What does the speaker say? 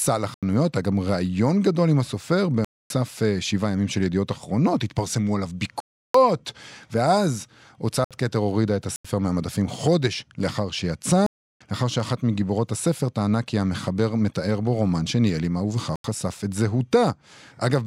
לחנויות, היה גם ראיון גדול עם הסופר במוסף אה, שבעה ימים של ידיעות אחרונות, התפרסמו עליו ביקורות, ואז הוצאת כתר הורידה את הספר מהמדפים חודש לאחר שיצא, לאחר שאחת מגיבורות הספר טענה כי המחבר מתאר בו רומן שניהל עימה ובכך חשף את זהותה. אגב,